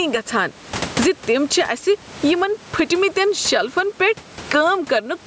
گژھان ز تم چھ اسہ یمن پھٕٹۍمتین شیلفن پیٹھ کٲم کرنک